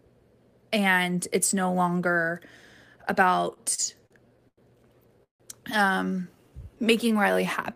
And it's no longer about um, making Riley happy.